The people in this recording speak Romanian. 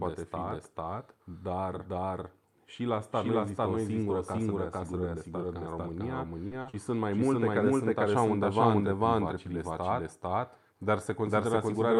poate fi de stat, dar și la stat nu există o singură casă de asigurări de stat ca în România, ci sunt mai multe care sunt așa undeva între privat și de stat dar se consideră asigurare